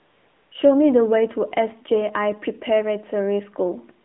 Show Me The Way to S J I Preparatory School